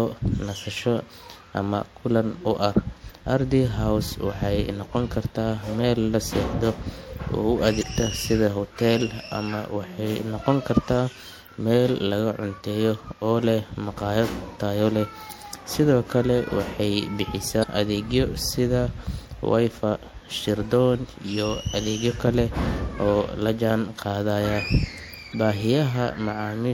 nasasho ama kulan u ah. Ardi House waxay noqon kartaa meel la seexdo oo u adeegta sida huteel, ama waxay noqon kartaa meel laga cunteeyo oo leh makhaayad tayo leh. Sidoo kale, waxay bixisaa adeegyo sida Wi-Fi, shir-doon, iyo adeegyo kale oo la jaan qaadaya baahiyaha macaamiisha.